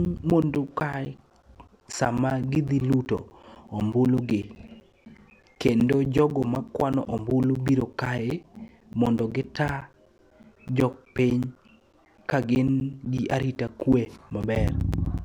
mondo kae sama gidhi luto ombulugi, kendo jogo makwano ombulu biro kae mondo gita jopiny kagin gi arita kwe maber.